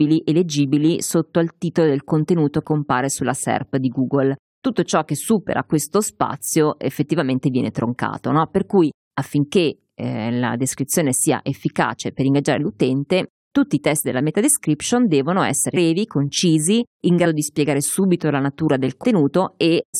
e leggibili sotto al titolo del contenuto compare sulla SERP di Google. Tutto ciò che supera questo spazio effettivamente viene troncato, no? per cui affinché eh, la descrizione sia efficace per ingaggiare l'utente, tutti i test della meta description devono essere brevi, concisi, in grado di spiegare subito la natura del contenuto e